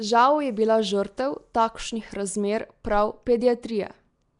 Žal je bila žrtev takšnih razmer prav pediatrija.